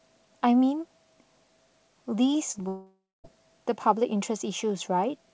I mean these the public interest issues right